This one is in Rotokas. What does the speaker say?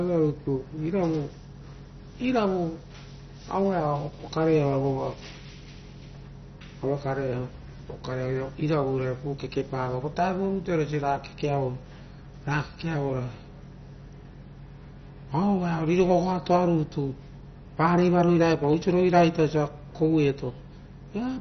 iravu, iruvu vokareo iava area vokareo iva vova avakara, viapau kekeparo, votavu rutu iare osira kekeavora, aueva rio goagoa tua rutu vareva reraepao oisirera ta osia koueto. Viupau